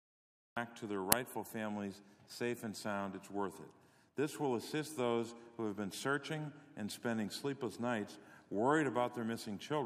back to their rightful families safe and sound, it's worth it. This will assist those who have been searching and spending sleepless nights worried about their missing children